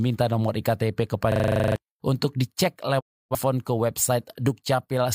meminta nomor iktp ke panitia untuk dicek lewat handphone ke website Dukcapil